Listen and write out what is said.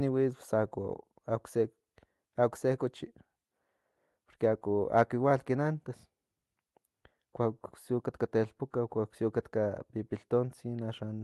nihuits ako se cochi porque ako igual ken antes kuak se okatka telpoka o kuak se okatka pipiltontzin axan